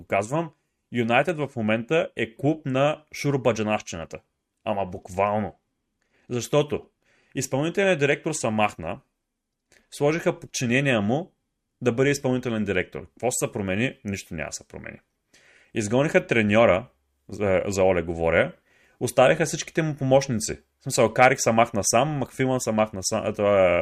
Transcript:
казвам. Юнайтед в момента е клуб на шурбаджанащината. Ама буквално. Защото изпълнителният директор са махна, сложиха подчинения му да бъде изпълнителен директор. Какво се промени? Нищо няма се промени. Изгониха треньора, за, за Оле говоря, оставиха всичките му помощници. В смисъл, Карик са махна сам, Макфилан са махна сам, това,